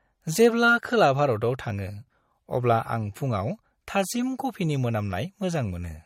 जेब्ला खोला-भारताव थाङो, अब्ला आं फुंआव थाजिम कफिनि मोनामनाय मोजां मोनो।